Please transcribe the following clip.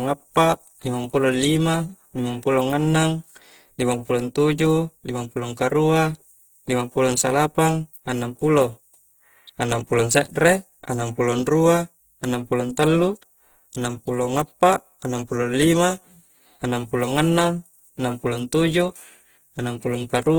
appa, limang pulo liama, limang pulo annang, limang pulo tuju, limang pulo karua, limang pulo salapang, annang pulo, annang pulo sekre, annang pulo rua. annang pulo tallu, annang pulo appa, annang pulo lima, annang pulo annang, annang pulo tuju annang pulokarua,